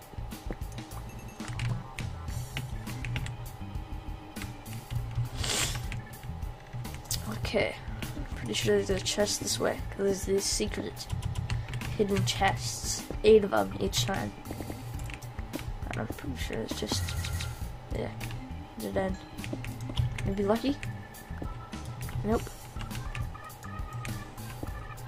Okay. pretty sure there's a chest this way. Because there's the secret hidden chests. Eight of them each time. And I'm pretty sure it's just, yeah, It's a dead. Maybe lucky. Nope.